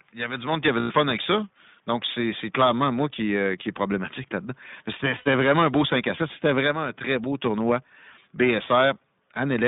il y avait du monde qui avait fun avec ça. Donc, c'est clairement moi qui, euh, qui est problématique là-dedans. Mais c'était vraiment un beau 5 à 7. C'était vraiment un très beau tournoi. BSR, Anne-Hélène